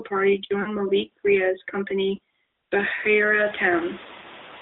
party, joined Malik Riaz's company Bahria Town.